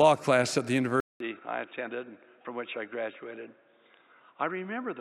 law class at the university I attended from which I graduated. I remember that